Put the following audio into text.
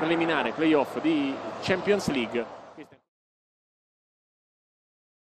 preliminare playoff di Champions League queste ancora le chance per il Napoli 2 in 30 secondi prima